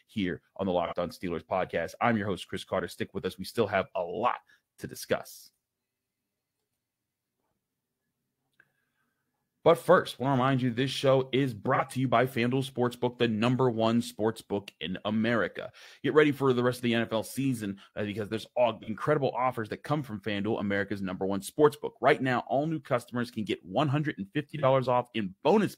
here on the Locked On Steelers podcast. I'm your host Chris Carter. Stick with us. We still have a lot to discuss. But first, I want to remind you this show is brought to you by FanDuel Sportsbook, the number one sportsbook in America. Get ready for the rest of the NFL season uh, because there's all incredible offers that come from FanDuel, America's number one sportsbook. Right now, all new customers can get $150 off in bonus